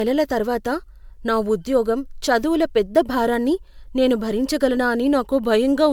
నెలల తరువాత నా ఉద్యోగం, చదువుల పెద్ద భారాన్ని నేను భరించగలనా అని నాకు భయంగా